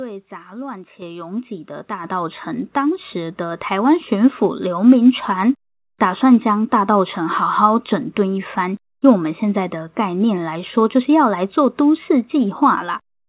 对杂乱且拥挤的大道城，当时的台湾巡抚刘铭传打算将大道城好好整顿一番。用我们现在的概念来说，就是要来做都市计划啦。